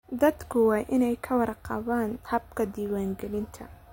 Dadku waa inay ka warqabaan habka diiwaangelinta.